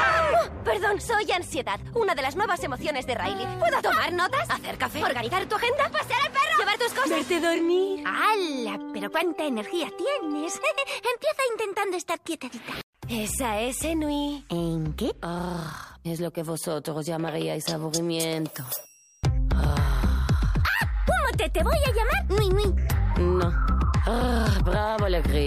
Ah. Oh, perdón, soy ansiedad, una de las nuevas emociones de Riley. Ah. ¿Puedo tomar notas? ¿Hacer café? ¿Organizar tu agenda? ¿Pasear al verte dormir. ¡Hala! Pero cuánta energía tienes. Empieza intentando estar quietecita. Esa es Enui. ¿En qué? Ah, es lo que vosotros llamaríais aburrimiento. ¡Ah! ¿Cómo te, te voy a llamar Nui Nui? No. Ah, bravo, alegría.